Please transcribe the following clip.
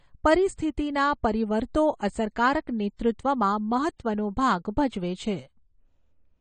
પરિસ્થિતિના પરિવર્તો અસરકારક નેતૃત્વમાં મહત્ત્વનો ભાગ ભજવે છે.